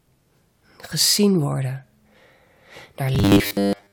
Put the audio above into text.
Gezien worden naar liefde,